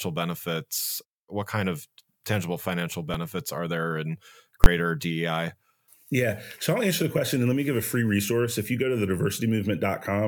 benefits? What kind of tangible financial benefits are there in greater DEI? Yeah. So I'll answer the question and let me give a free resource. If you go to the diversitymovement.com